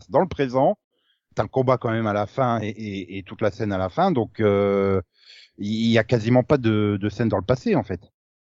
dans le présent. T'as le combat quand même à la fin et, et, et toute la scène à la fin. Donc, euh, il y a quasiment pas de, de, scène dans le passé, en fait.